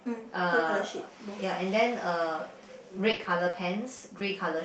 uh ya and then uh red colour pants grey colour